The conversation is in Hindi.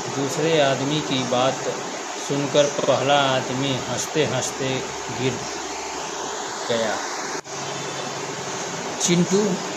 दूसरे आदमी की बात सुनकर पहला आदमी हंसते हंसते गिर गया चिंटू